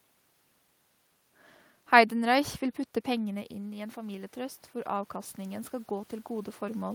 Heidenreich vil putte pengene inn i en familietrust, hvor avkastningen skal gå til gode formål.